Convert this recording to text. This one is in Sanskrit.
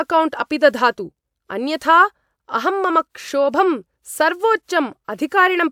अकौण्ट् अपिदधातु, अन्यथा अहं मम क्षोभं सर्वोच्चं अधिकारिणं